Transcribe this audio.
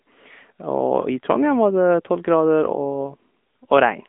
Og i Trondhjem var det tolv grader og og regn.